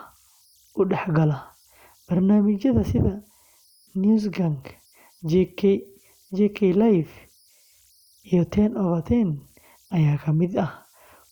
u dhexgala. Barnaamijyada sida News Gang, JKLive, iyo ten Over ten ayaa ka mid ah